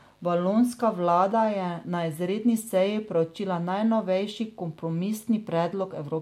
Valonska vlada je na izredni seji preučila najnovejši kompromisni predlog